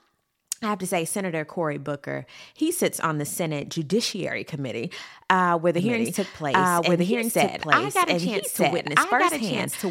I have to say, Senator Cory Booker, he sits on the Senate Judiciary Committee uh, where the hearings took place. And he said, I got a chance to witness firsthand